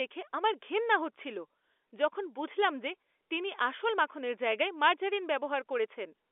দেখে আমার ঘেন্না হচ্ছিল, যখন বুঝলাম যে তিনি আসল মাখনের জায়গায় মার্জারিন ব্যবহার করেছেন।